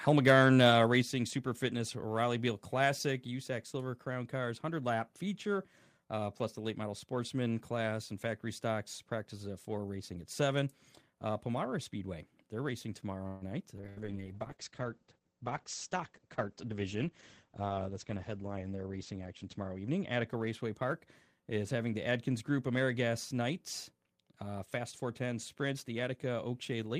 uh, Racing Super Fitness Rollie Beale Classic, USAC Silver Crown Cars 100 lap feature, uh, plus the late model sportsman class and factory stocks practices at 4, racing at 7. Uh, Pomara Speedway, they're racing tomorrow night. They're having a box cart box stock cart division uh, that's going to headline their racing action tomorrow evening. Attica Raceway Park is having the Adkins Group AmeriGas Nights, uh, Fast 410 Sprints, the Attica Oakshade Late